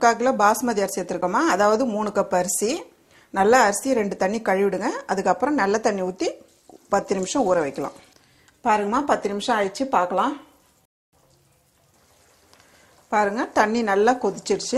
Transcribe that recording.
முக்கால் கிலோ பாஸ்மதி அரிசி எடுத்துருக்கோம்மா அதாவது மூணு கப் அரிசி நல்லா அரிசி ரெண்டு தண்ணி கழுவிடுங்க அதுக்கப்புறம் நல்ல தண்ணி ஊற்றி பத்து நிமிஷம் ஊற வைக்கலாம் பாருங்கம்மா பத்து நிமிஷம் ஆயிடுச்சு பார்க்கலாம் பாருங்கள் தண்ணி நல்லா கொதிச்சிருச்சு